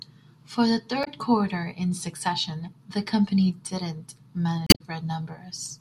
For the third quarter in succession, the company didn't manage leave red numbers.